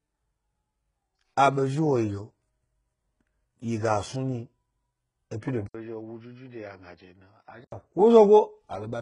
aɓe zhi wo yi, yi ga snu nyi, epi dodo zhi’o wujuju de yi a gna jemu, a zhi’a ku zogo a lo ba